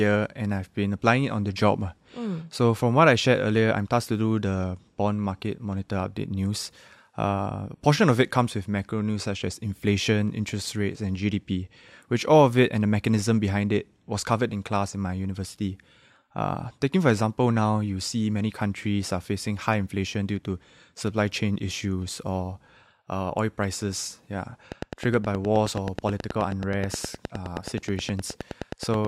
here, and I've been applying it on the job. Ah. Mm. So, from what I shared earlier, I'm tasked to do the bond market monitor update news. Uh, portion of it comes with macro news such as inflation, interest rates, and GDP, which all of it and the mechanism behind it was covered in class in my university. Uh, taking for example, now you see many countries are facing high inflation due to supply chain issues or uh, oil prices, yeah, triggered by wars or political unrest uh, situations. So